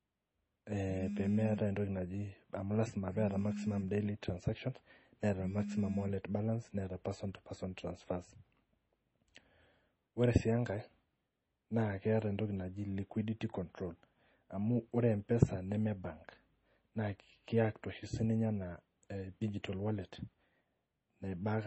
amu lasima pee etaa daily maximum transaction netaa nimatch personal wallet balance Neeta persons transfers ore sii enkae naa keeta liquidity control amu ore mpesa neme bank naa kiact oshi sininye enaa digital wallet